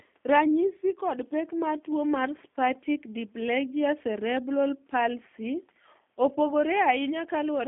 Ranyisi koda pek mar tuwo mar spastic diplegia cerebral palsy, opogore ahinya kaluwore